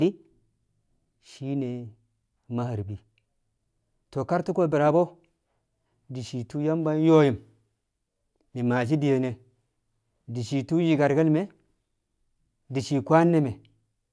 di̱ shine Ma Harbi to kar tu̱ko̱ bi̱raabo̱ di̱ shii tu̱u̱ Yamba nyo̱o̱m yum mi̱ maa shii diyen ne̱ di̱ shii tu̱u̱ nyi̱ikarke̱l me̱ di̱ shii kwaan ne̱ me̱